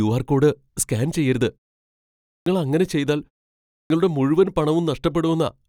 R. Code scan ചെയ്യരുത്. നിങ്ങൾ അങ്ങനെ ചെയ്താൽ നിങ്ങളുടെ മുഴുവൻ പണവും നഷ്ടപ്പെടൂന്നാ